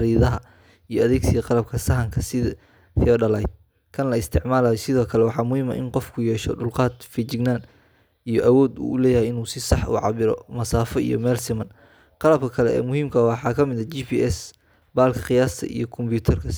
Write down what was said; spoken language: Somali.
khariidadaha, iyo adeegsiga qalabka sahanka sida theodolite kan la isticmaalayo. Sidoo kale, waxaa muhiim ah in qofku yeesho dulqaad, feejignaan, iyo awood uu u leeyahay inuu si sax ah u cabbiro masaafo iyo meelo siman. Qalabka kale ee muhiimka ah waxaa ka mid ah GPS, baalka qiyaasta, iyo kumbuyuutarka